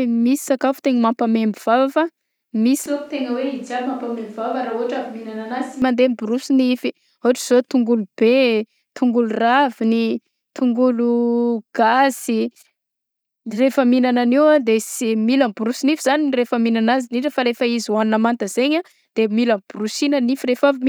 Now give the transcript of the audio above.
misy sakafo tegna mampamaimbo vava, fa misy sao ko tegna hoe izy jiaby tegna mampa-maimbo vava ra ôhatra avy mihignana agnazy sy mandeha mibrosy nify, ôhatra zao tongolo be, tongolo raviny; tongolo gasy, de rehefa mihignana anio a de s- mila miborosy zany rehefa mihignana azy indrindra fa rehefa izy hohanina manta zegny de mila borosina ny nify rehefa avy